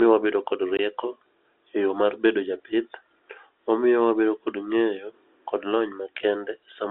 wabedo kod rieko, e yo mar bedo japith. Omiyo wabedo kod ng'eyo kod lony ma kende